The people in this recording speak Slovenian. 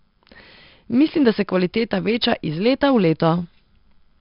Mislim, da se kvaliteta veča iz leta v leto.